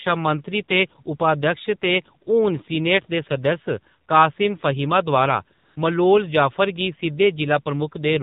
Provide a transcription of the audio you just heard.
मंत्री ते उपाध्यक्ष ते हून सीनेट दे सदस्य कासिम फहीम द्वारा मलोम ज़फर गी सिद्धे जिʼला प्रमुख दे